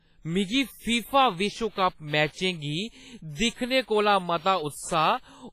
मिगी फीफा विश्व कप मैचें गी दिक्खने कोला मता उत्साह